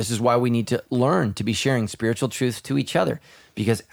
This is why we need to learn to be sharing spiritual truths to each other. Because